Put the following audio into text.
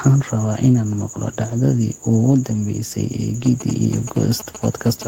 Waxaan rabaa inaan maqlo dhacdadii ugu dambeysay ee gidi iyo gost podcast